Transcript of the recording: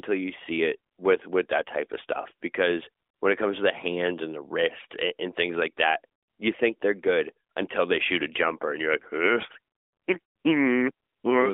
until you see it with with that type of stuff. Because when it comes to the hand and the wrist and, and things like that, you think they're good until they shoot a jumper, and you're like, Mm-hmm.